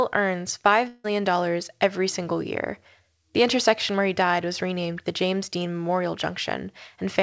earns $5 million every single year. The intersection where he died was renamed the James Dean Memorial Junction, and